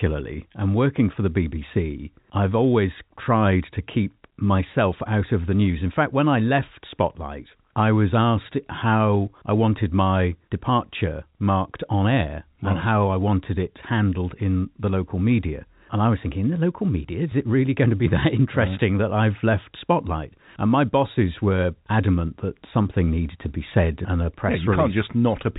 particularly, and working for the BBC, I've always tried to keep myself out of the news. In fact, when I left Spotlight, I was asked how I wanted my departure marked on air and how I wanted it handled in the local media. And I was thinking, the local media, is it really going to be that interesting right. that I've left Spotlight? And my bosses were adamant that something needed to be said and a press yeah, you release. You can't just not